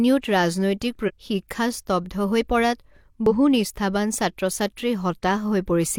U ত ৰাজনৈতিক শিক্ষা স্তব্ধ হৈ পৰাত বহু নিষ্ঠাৱান ছাত্ৰ ছাত্ৰী হতাশ হৈ পৰিছিল।